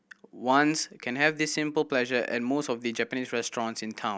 ones can have this simple pleasure at most of the Japanese restaurants in town